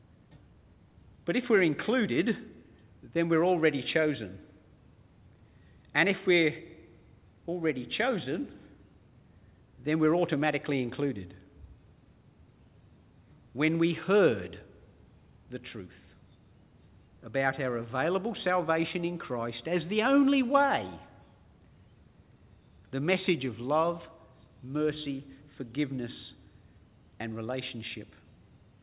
but if we're included, then we're already chosen. And if we're already chosen, then we're automatically included. When we heard the truth about our available salvation in Christ as the only way the message of love, mercy, forgiveness, and relationship.